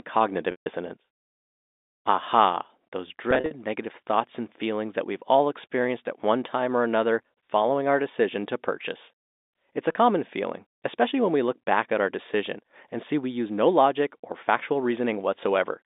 Cognitive Dissonance. Aha, those dreaded negative thoughts and feelings that we've all experienced at one time or another following our decision to purchase. It's a common feeling, especially when we look back at our decision and see we use no logic or factual reasoning whatsoever.